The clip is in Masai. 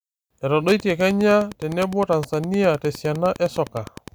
Etodoite kenya tenebo Tanzania tesiana esoka.